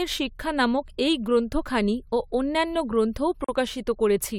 শিক্ষা নামক এই গ্রন্থখানি ও অন্যান্য গ্রন্থও প্রকাশিত করেছি।